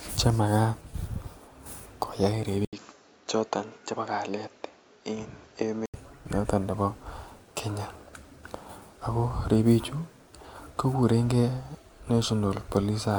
Che Makat koyai ribik choton chebo kalyet en emet noton nebo Kenya ago ribichu koguren gei national police